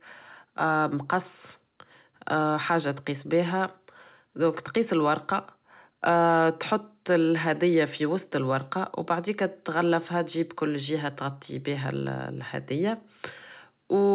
مقص حاجة تقيس بيها دونك تقيس الورقة تحط الهدية في وسط الورقة و بعديكا تغلفها تجيب كل جهة تغطي بيها الهدية